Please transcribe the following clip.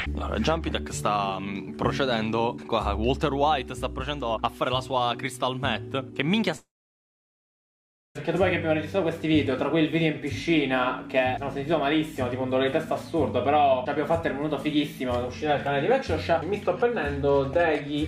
allora, Jumpy Duck sta mm, procedendo. Qua, Walter White sta procedendo a fare la sua crystal meth. Che minchia Perché dopo che abbiamo registrato questi video, tra cui il video in piscina, che sono sentito malissimo, tipo un dolore di testa assurdo, però ci abbiamo fatto il minuto fighissimo uscire dal canale di Veccioscia, mi sto prendendo degli